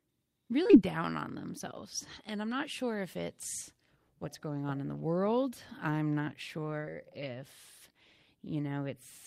really down on themselves. And I'm not sure if it's what's going on in the world. I'm not sure if, you know, it's